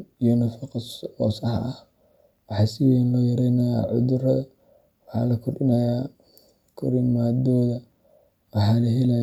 iyo nafaqo oo sax ah, waxaa si weyn loo yareynayaa cudurada, waxaa la kordhinayaa korriimadooda, waxana la helayaa